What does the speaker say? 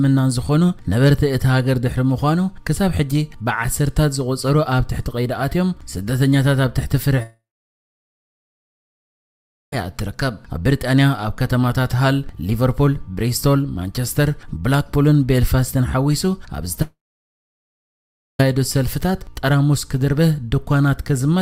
زخونو نبرت ات هاجر دحر مخانو كساب حجي بعسرتات زغصرو اب تحت قيدات يوم سدتنياتات اب تحت فرحات وطريات تركب بريطانيا اب كتماتات هال ليفربول بريستول مانشستر بلاكبولن بيلفاستن حويسو اب زتفلاليا ዝተኻየዱ ሰልፍታት ጠራሙስ ክድርብህ ድኳናት ክዝመት